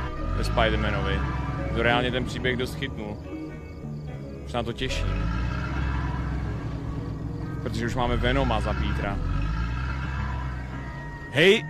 Ve Spidermanovi. To reálně ten příběh dost chytnul. Už na to těším protože už máme Venoma za Pítra. Hej!